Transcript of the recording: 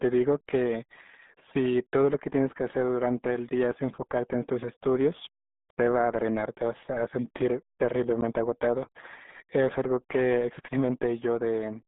te digo que si todo lo que tienes que hacer durante el día es enfocarte en tus estudios, te va a drenar, te vas a sentir terriblemente agotado. Es algo que experimenté yo de,